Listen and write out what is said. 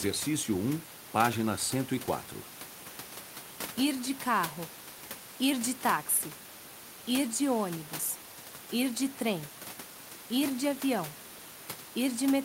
Exercício 1, página 104. Ir de carro. Ir de táxi. Ir de ônibus. Ir de trem. Ir de avião. Ir de